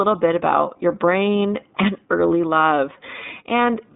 little bit about your brain and early love. And